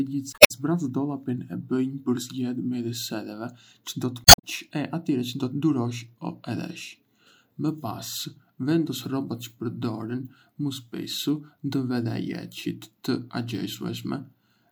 gjithsè, zbraz dollapin e bëj një përzgjedhje midis sedhéve që do të mbash e atyre që do të dhurosh o hedhësh. Më pas, vendos rrobat që përdoren më shpissu ndë vedhé lehtësisht të aksesueshme